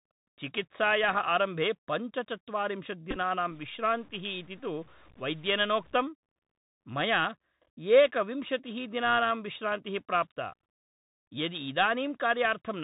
चिकित्सायाः आरम्भे पञ्चचत्वारिंशत् दिनानां विश्रान्तिः इति तु वैद्येन नोक्तम्, मया एकविंशतिः दिनानां विश्रान्तिः प्राप्ता, यदि इदानीं कार्यार्थं